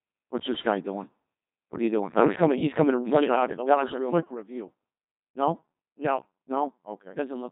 What's this guy doing? What are you doing? Oh, he's coming. He's coming and he's running jogging. out of the that locker room. That was a quick review. No. No. No. Okay. Doesn't look